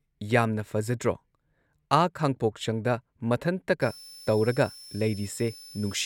ꯌꯥꯝꯅ ꯐꯖꯗ꯭ꯔꯣ ꯑꯥ ꯈꯥꯡꯄꯣꯛꯁꯪꯗ ꯃꯊꯟꯇꯒ ꯇꯧꯔꯒ ꯂꯩꯔꯤꯁꯦ